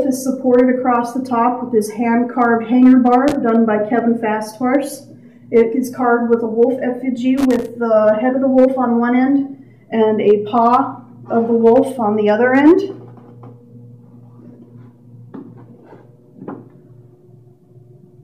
is supported across the top with this hand-carved hanger bar done by Kevin Fast Horse. It is carved with a wolf effigy with the head of the wolf on one end and a paw of the wolf on the other end.